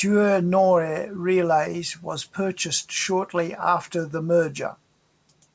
Suir-Nore Relays was purchased shortly after the merger.